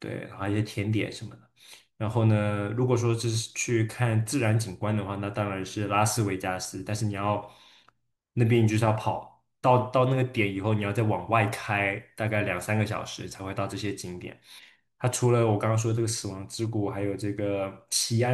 对，还有一些甜点什么的。然后呢，如果说这是去看自然景观的话，那当然是拉斯维加斯。但是你要那边，你就是要跑到到那个点以后，你要再往外开大概两三个小时才会到这些景点。它除了我刚刚说这个死亡之谷，还有这个西